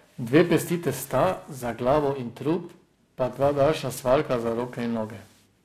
Dve pesti testa, za glavo in trup, pa dva daljša svaljka za roke in noge.